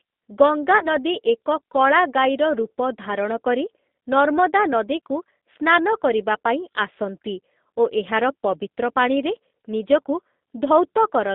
ଗଙ୍ଗା ନଦୀ ଏକ କଳା ଗାଈର ରୂପ ଧାରଣ କରି ନର୍ମଦା ନଦୀକୁ ସ୍ନାନ କରିବାପାଇଁ ଆସନ୍ତି ଓ ଏହାର ପବିତ୍ର ପାଣିରେ ନିଜକୁ ଧୌତ କରନ୍ତି